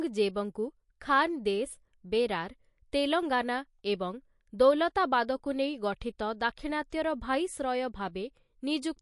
ଔରଙ୍ଗ୍‌ଜେବ୍‌ଙ୍କୁ ଖାନ୍‌ଦେଶ୍‌, ବେରାର୍‌, ତେଲଙ୍ଗାନା ଏବଂ ଦୌଲତାବାଦକୁ ନେଇ ଗଠିତ ଦାକ୍ଷିଣାତ୍ୟର ଭାଇସ୍‌ରୟ ଭାବେ ନିଯୁକ୍ତ